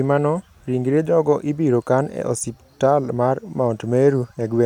mano, ringre jogo ibiro kan e osiptal mar Mount Meru, e gweng